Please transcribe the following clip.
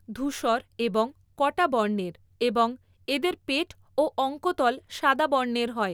ধূসর এবং কটা বর্ণের এবং এদের পেট ও অঙ্কতল সাদা বর্ণের হয়।